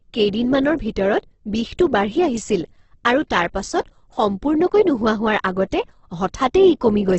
কেইদিনমানৰ ভিতৰত বিষটো বাঢ়ি আহিছিল আৰু তাৰপাছত সম্পূৰ্ণকৈ নোহোৱা হোৱাৰ আগতে হঠাতে ই কমি